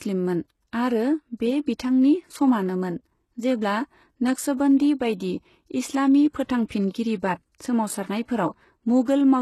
मुस्लिममोन, आरो बे बिथांनि समानोमोन, जेब्ला नक्शबन्दी बायदि इस्लामी फोथांफिनगिरिबाद सोमावसारनायफोराव मुगल